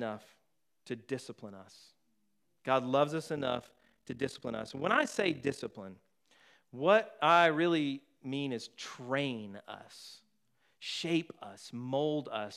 enough to discipline us god loves us enough to discipline us when i say discipline what i really mean is train us shape us mold us